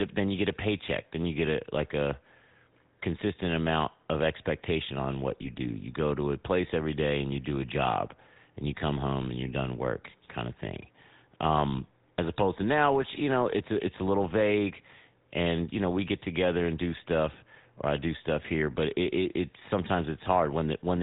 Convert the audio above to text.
a, then you get a paycheck, then you get a like a consistent amount of expectation on what you do. You go to a place every day and you do a job, and you come home and you're done work, kind of thing. Um, as opposed to now, which you know, it's a, it's a little vague, and you know, we get together and do stuff or I do stuff here, but it, it, it sometimes it's hard when the, when the